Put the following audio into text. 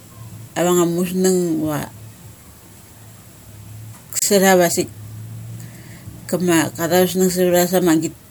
avange musnung iva satha vasik kama ka tha vusnung sa vatha sama git.